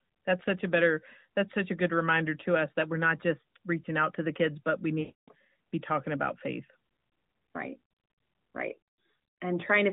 That's such a better, that's such a good reminder to us that we're not just reaching out to the kids, but we need be talking about faith. Right. Right. And trying to